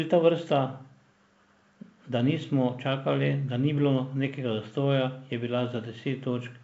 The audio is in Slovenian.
ta vrsta, da nismo čakali, da ni bilo nekega zastoja, je bila za deset točk,